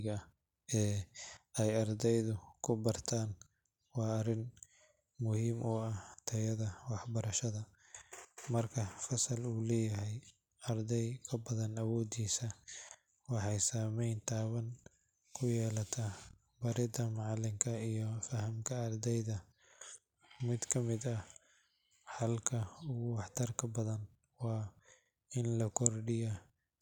ah ee ay ardaydu ku bataan waa arrin muhiim u ah tayada waxbarashada. Marka fasal uu leeyahay arday ka badan awooddiisa, waxay saamayn taban ku yeelataa baridda macallinka iyo fahamka ardayda. Mid ka mid ah xalka ugu waxtarka badan waa in la kordhiyo